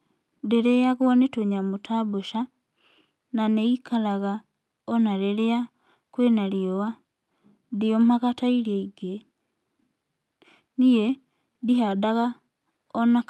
ndĩrĩyagwo nĩ tũnyamũ ta mbũca na nĩikaraga ona rĩrĩa kwĩna riũa, ndĩũmaga ta iria ingĩ. Niĩ ndihandaga ona